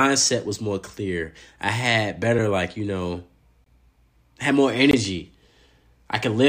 mindset was more clear i had better like you know had more energy i could lift